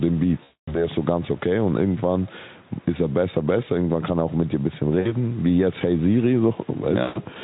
den Beat ist so ganz okay und irgendwann ist er besser, besser, irgendwann kann er auch mit dir ein bisschen reden, wie jetzt Hey Siri, so, weißt du,